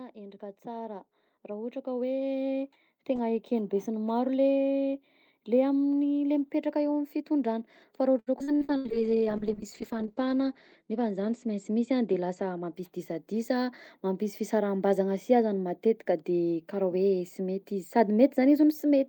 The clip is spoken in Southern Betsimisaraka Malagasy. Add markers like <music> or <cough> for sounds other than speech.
an endrika tsara raha ohatra ka hoe <hesitation> tegna eken'ny be sy ny maro le <hesitation> le amin'ny le mipetraka ao amin'ny fitondrana fa raha ohatra kosa nefany le am'le misy fifanipahana nefany izany sy mainsy misy a de lasa mampisy disadisa, mampisy fisaraham-bazana si aza ny matetika de karaha hoe sy mety izy, sady mety zany izy no sy mety.